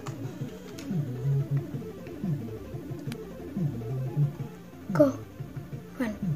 Go. Run.